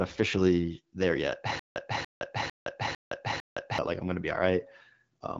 officially there yet, that like I'm gonna be all right um,